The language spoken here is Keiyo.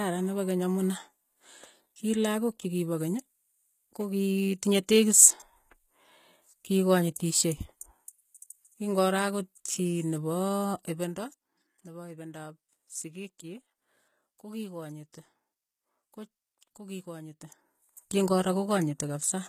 kararan ne po keny amu ni, ki lakok che ki pa keny ko ki tinye tegis, ki konyitishei, ki ngoro akot chii nepo ipinda, nepo ipindaap sikiik chii, ko ki konyiti, puch ko ki konyiti, ki ngoro ko konyiti kapsa,